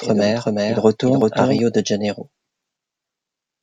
et de l'Outre-Mer, il retourne à Rio de Janeiro.